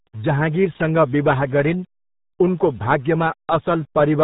जहाँगिरसँग विवाह गरिन्, उनको भाग्यमा असल